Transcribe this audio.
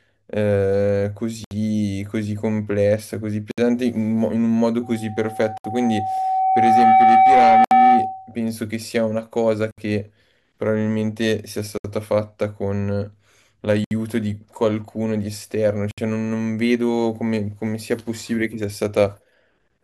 eh, così, così complessa, così pesante, in, mo- in un modo così perfetto. Quindi, per esempio, le piramidi penso che sia una cosa che probabilmente sia stata fatta con l'aiuto di qualcuno di esterno, cioè non, non vedo come, come sia possibile che sia stata